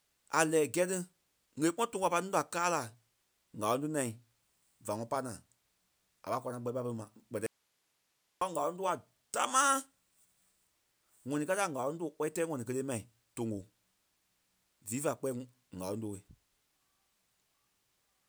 zia dí ŋɔnɔ pene polu. Bere nɔ toŋgo kɛɛ la. Toŋgo fá daa tɔɔ. Toŋgo a daa a ŋ̀áloŋ tóo tuluŋ ŋa gôi kpɔlɔ su. Kɛɛ toŋgo a kɛ̀ ŋ̀áloŋ tóo kpáwɔ